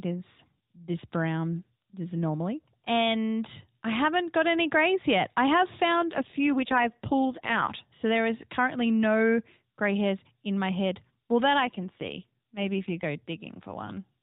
is this brown, this is normally. And I haven't got any greys yet. I have found a few which I've pulled out. So there is currently no grey hairs in my head. Well, that I can see. Maybe if you go digging for one,